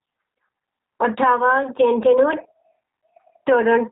Ottawa-Gatineau, Toronto,